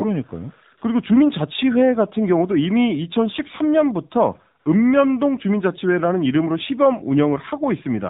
그러니까요. 그리고 주민자치회 같은 경우도 이미 2013년부터 읍면동 주민자치회라는 이름으로 시범 운영을 하고 있습니다.